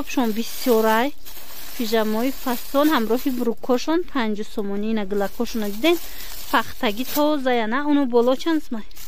بسیارای پیژامای فاсон ҳамроҳи бруккошон панҷу сомони нагилакошон дидем пахтаги тоза я на оно боло чанд сума